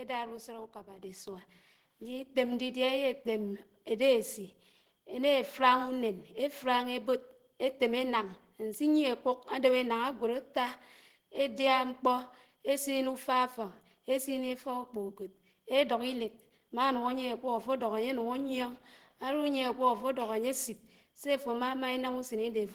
édárá ùsóró ùkà ùkábárísùá, ájid ítém ñdidíá éyá étém édésí éná éfráñ ùnén, éfáñ ébòd, étém énáñ ánsíyié ákùk àdéb énáñ ágwòd átá, édiá mkpó, ésínné ùfá áfóñ, ésínné ùfà ùkpòùkòd, édók íléd, ámánàñ ángié ákùk áfó ádok ányé ánùñ áyíóñ, áwíyíéhé ákúk áfó ádòk ányé ásib, sé áfò ámámá ínám úsénídé áfó